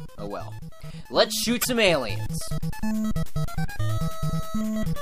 Oh well. Let's shoot some aliens.